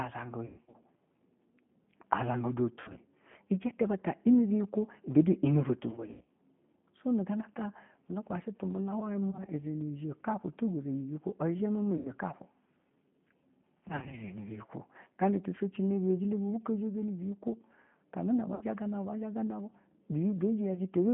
zaga ɛyikwo, a zaga tu ɛtweyi itete bata yeme biyi kwo ɛme tubutwa bweyi so nu gata u lugba shi tubula hwayi maa zhe nu ga fu nazhi zhini biyi kwo ɛzhima ma gafu na zhe zheni biyi kwo, gana tisejino biyejilo mi bu ko shegeni biyi kwo akanana ba zhagana ba zhagana bu bwe zhe ba